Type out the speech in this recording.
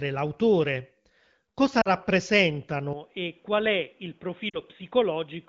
l'autore, cosa rappresentano e qual è il profilo psicologico